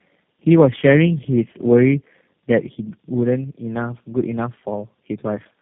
he was sharing his worry that he wouldn't enough good enough for his wife